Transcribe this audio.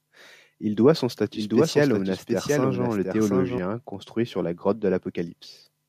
Il doit son statut spécial au monastère Saint-Jean-le-Théologien construit sur la grotte de l'Apocalypse.